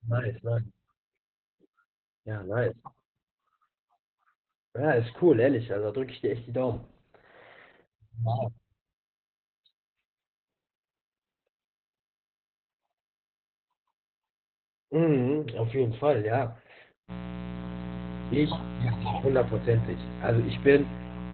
Nice, nice. Ja, nice. Ja, ist cool, ehrlich. Also, da drücke ich dir echt die Daumen. Ja. Mhm, auf jeden Fall, ja. Ich ja, hundertprozentig. Also, ich bin